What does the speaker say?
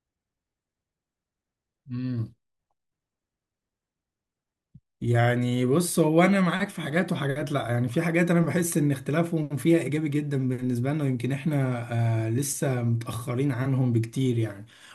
أمم. يعني بص هو انا معاك في حاجات وحاجات لا يعني في حاجات انا بحس ان اختلافهم فيها ايجابي جدا بالنسبه لنا ويمكن احنا آه لسه متاخرين عنهم بكتير يعني